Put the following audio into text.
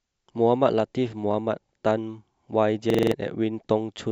Mohamed Latiff Mohamed Tam Wai Jia and Edwin Tong Chun